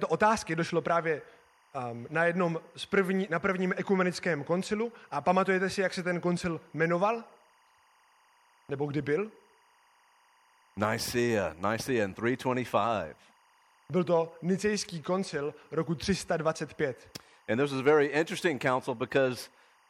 otázky došlo právě um, na jednom z první, na prvním ekumenickém koncilu a pamatujete si, jak se ten koncil jmenoval? Nebo kdy byl? Nicaea, Nicaea 325. Byl to Nicejský koncil roku 325. And this is a very interesting council because